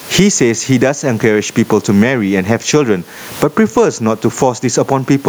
he says he does encourage people to marry and have children but prefers not to force this upon people